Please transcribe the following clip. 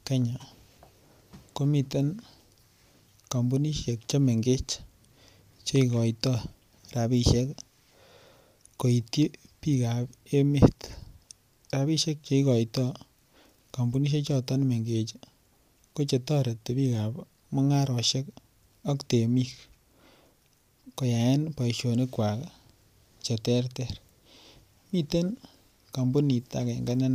Kenya ko miten kampunisiek Che mengech Che igoitoi rabisiek koityi bikap emet rabisiek Che igoitoi kampunisiek choton mengech ko Che toreti bikap mungarosiek ak temik koyaen boisionik kwak Che terter miten kampunit agenge ne